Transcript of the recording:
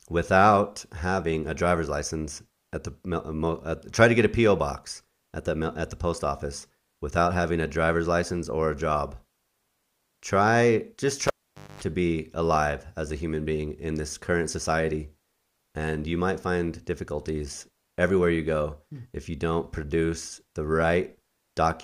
without having a driver's license at the uh, try to get a PO box at the at the post office without having a driver's license or a job. Try just to be alive as a human being in this current society and you might find difficulties everywhere you go hmm. if you don't produce the right